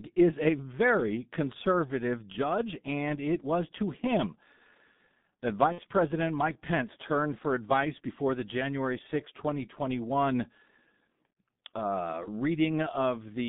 is a very conservative judge, and it was to him that Vice President Mike Pence turned for advice before the January 6, 2021 uh, reading of the